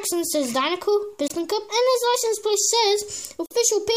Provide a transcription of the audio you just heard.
Traxson says Dinoco Piston Cup, and his license plate says official pace